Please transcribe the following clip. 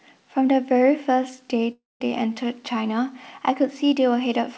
from the very first day they entered China I could see they were headed